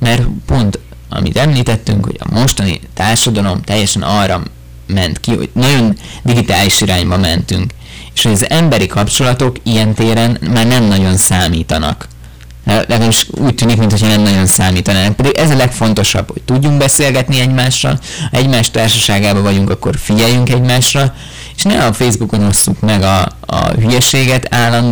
mert pont amit említettünk, hogy a mostani társadalom teljesen arra ment ki, hogy nagyon digitális irányba mentünk, és hogy az emberi kapcsolatok ilyen téren már nem nagyon számítanak. Legalábbis úgy tűnik, mintha nem nagyon számítanának. Pedig ez a legfontosabb, hogy tudjunk beszélgetni egymással, ha egymás társaságában vagyunk, akkor figyeljünk egymásra, és ne a Facebookon osszuk meg a, a hülyeséget állandóan,